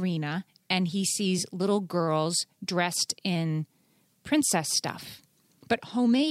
arena and he sees little girls dressed in princess stuff, but homemade